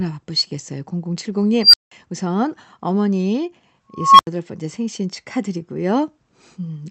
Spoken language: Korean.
바쁘시겠어요. 0070님, 우선 어머니 68번째 생신 축하드리고요. 음,